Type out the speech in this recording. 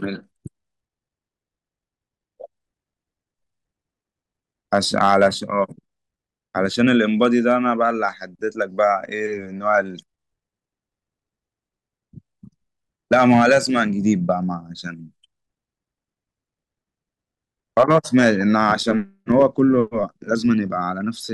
ال... عش... علشان اه علشان الانبادي ده انا بقى اللي هحدد لك بقى ايه نوع ال... لا ما هو لازم نجيب بقى ما عشان خلاص ماشي إن عشان هو كله لازم يبقى على نفس